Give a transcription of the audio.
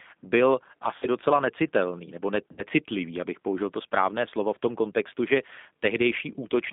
byl asi docela necitelný, nebo ne, necitlivý, abych použil to správné slovo v tom kontextu, že tehdejší útočná